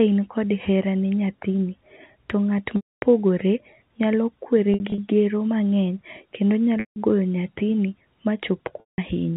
in kod hera ne nyathini to ngata opogore nyalo kwere gi gero mangeny kendo nyalo goyo nyathini machop hinye.